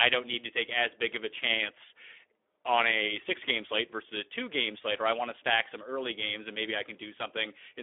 I don't need to take as big of a chance on a six game slate versus a two game slate, or I want to stack some early games and maybe I can do something and